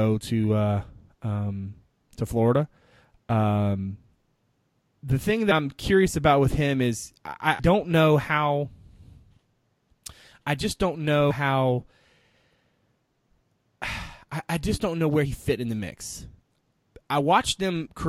to uh, um, to Florida. Um, the thing that I'm curious about with him is I, don't know how. I just don't know how. I, I just don't know where he fit in the mix. I watched them